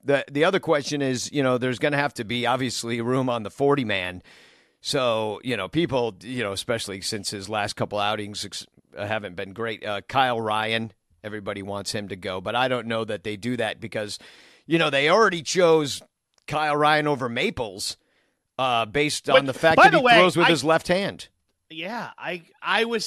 the the other question is, you know, there's going to have to be obviously room on the forty man. So you know, people, you know, especially since his last couple outings uh, haven't been great. Uh, Kyle Ryan, everybody wants him to go, but I don't know that they do that because, you know, they already chose Kyle Ryan over Maples uh, based on the fact that he way, throws with I, his left hand. Yeah, I I was